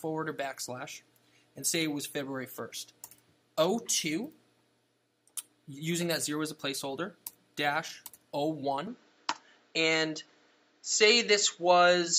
forward or backslash, and say it was February 1st. 02, using that zero as a placeholder, dash, 01. And say this was